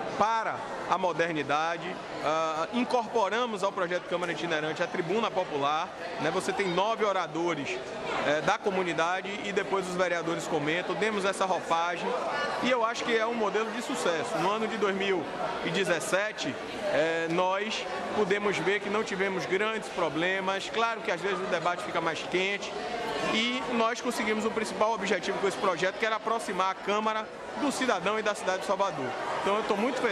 para a modernidade, uh, incorporamos ao projeto Câmara Itinerante a tribuna popular, né? você tem nove oradores é, da comunidade e depois os vereadores comentam, demos essa roupagem e eu acho que é um modelo de sucesso. No ano de 2017, é, nós pudemos ver que não tivemos grandes problemas, claro que às vezes o debate fica mais quente e nós conseguimos o principal objetivo com esse projeto, que era aproximar a Câmara do cidadão e da cidade de Salvador. Então eu estou muito